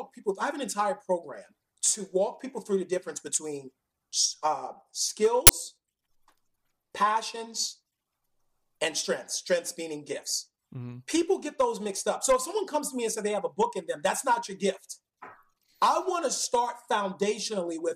people. I have an entire program to walk people through the difference between uh, skills passions and strengths, strengths meaning gifts. Mm-hmm. People get those mixed up. So if someone comes to me and says they have a book in them, that's not your gift. I want to start foundationally with